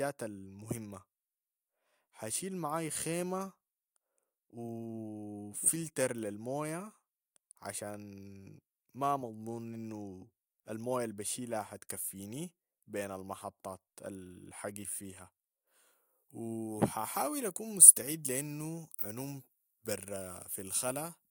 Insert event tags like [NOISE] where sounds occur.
المهمة، حشيل معاي خيمة و- [HESITATION] فلتر للموية عشان ما مضمون انو الموية البشيلها حتكفيني بين المحطات الحقيف فيها و- [HESITATION] ححاول اكون مستعيد لانو انوم برا في الخلا،